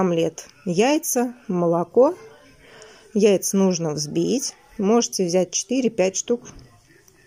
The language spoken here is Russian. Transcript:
омлет. Яйца, молоко. Яйца нужно взбить. Можете взять 4-5 штук